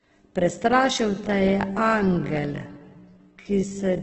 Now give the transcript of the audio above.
Prestrašil te je angel, ki se